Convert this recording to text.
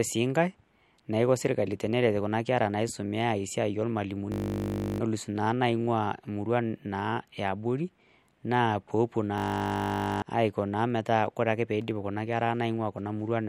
siii nkae naiko serkali teneret kuna kera naisomeya esiai ormalimuni nelis naa inaing'ua imuruan yaanori naa peepuo naa aiko naa metaa ore ake peidim kuna kera kuna naing'ua imuruan